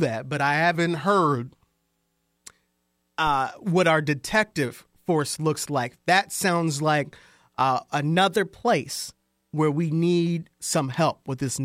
that, but I haven't heard uh, what our detective force looks like. That sounds like uh, another place where we need some help with this